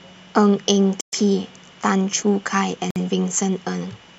Ng Eng Kee Tan Choo Kai and Vincent Ng